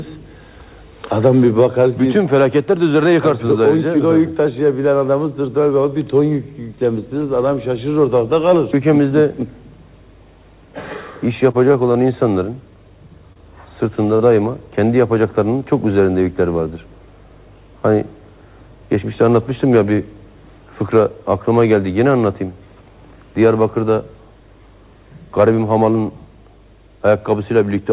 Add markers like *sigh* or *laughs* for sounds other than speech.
Adam bir bakar ki... Bütün felaketler de üzerine yıkarsınız 10 ayrıca. 10 kilo yük taşıyabilen adamı sırtına bir ton yük yüklemişsiniz. Adam şaşırır ortalıkta kalır. Ülkemizde *laughs* iş yapacak olan insanların sırtında daima kendi yapacaklarının çok üzerinde yükleri vardır. Hani geçmişte anlatmıştım ya bir fıkra aklıma geldi. Yine anlatayım. Diyarbakır'da garibim Hamal'ın ayakkabısıyla birlikte